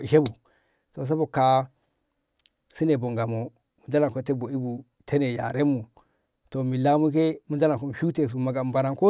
to sabo kaa'a si ne bo Ngamo mo dolonko bo'i bu sine yaren mu milla mu ke mo dolonko shute su mu gam barankoti